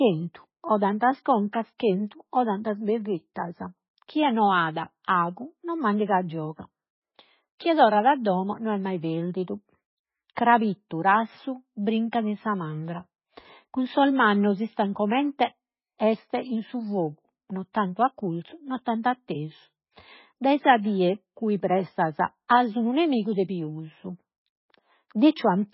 Chentu o tantas concas, chentu o tantas berrittas, chie non at agu, non mandigat gioga, chie torrat a domo non est mai perdidu, crabittu rassu brincat in mandra, cun sos mannos istan comente in su fogu, non tantu accurzu, non tantu attesu. Dai sa die prestas as unu nemigu de pius, diciu